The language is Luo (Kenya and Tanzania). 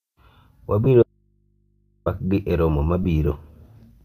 wabiro twak gi e romo mabiro